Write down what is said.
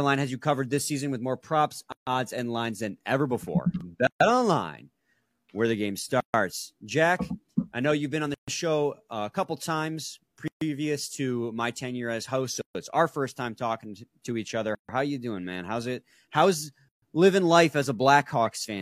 Online has you covered this season with more props, odds, and lines than ever before. Bet Online, where the game starts. Jack, I know you've been on the show uh, a couple times previous to my tenure as host, so it's our first time talking to each other. How you doing, man? How's it? How's living life as a Blackhawks fan